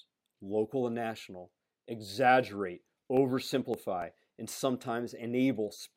local and national, exaggerate, oversimplify, and sometimes enable